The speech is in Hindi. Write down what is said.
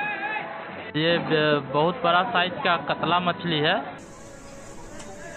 ये बहुत बड़ा साइज का कतला मछली है